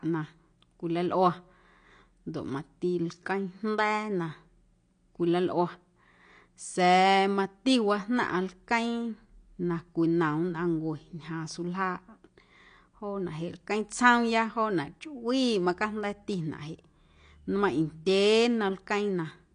na cwilalꞌua ndoꞌ mati lqueeⁿjnda̱a̱ na cwilalꞌua sa̱a̱ mati wajnaⁿꞌaⁿ lqueeⁿ na cwinom nnꞌaⁿncue ñjaaⁿ suljaaꞌ joonaꞌ jeꞌ lqueeⁿ tsjoomya chjoowiꞌ macajnda̱a̱tinaꞌ jeꞌ nmeiⁿꞌ ndyee nnom lqueeⁿ na